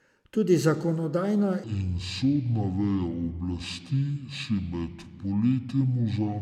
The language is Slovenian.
Tudi zakonodajna in sodna veja oblasti si med poletjem